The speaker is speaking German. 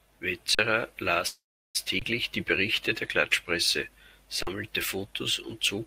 Vetsera las täglich die Berichte der Klatschpresse, sammelte Fotos und zog